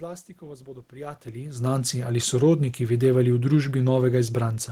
Zlasti ko vas bodo prijatelji, znanci ali sorodniki videvali v družbi novega izbranca.